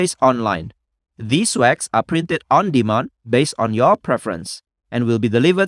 online. These swags are printed on demand based on your preference and will be delivered